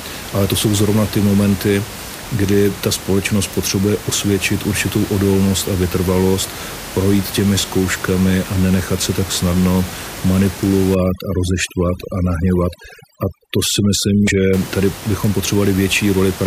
Ale to jsou zrovna ty momenty, kdy ta společnost potřebuje osvědčit určitou odolnost a vytrvalost, projít těmi zkouškami a nenechat se tak snadno manipulovat a rozeštvat a nahněvat. A to si myslím, že tady bychom potřebovali větší roli